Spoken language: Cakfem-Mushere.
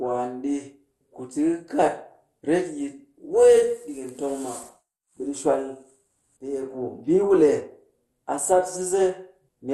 kwaan ɗi, ku ti ka kat retyit weet ɗikin tong mak, ɓe ɗi shwal. Peeku mbii ku le a sat sise, ni